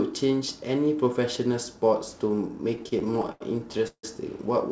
could change any professional sports to make it more interesting what